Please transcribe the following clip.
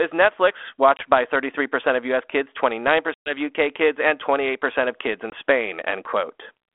is Netflix, watched by 33% of US kids, 29% UK kids, and 28% of kids in Spain, end quote.